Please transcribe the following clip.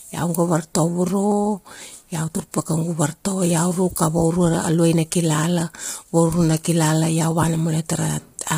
Iau ga vartovo uro, iau tur pa kaugu vartovo, iau ruk a vaurua, a luaina kilala, vaurua na kilala iau vana mule tara, a